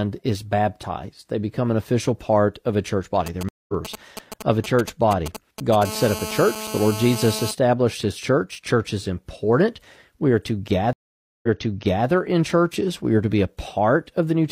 is baptized. They become an official part of a church body. They're members of a church body. God set up a church. The Lord Jesus established his church. Church is important. We are to gather in churches. We are to be a part of the New